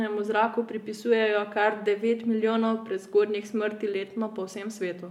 zraku pripisujejo kar devet milijonov prezgodnjih smrti letno po vsem svetu.